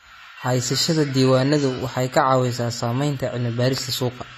Haysashada diiwaanadu waxay ka caawisaa samaynta cilmi baarista suuqa.